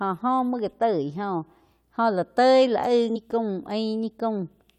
Jó óh muo gi toi góh go la toi la áig ñi caum, ain ñi caum.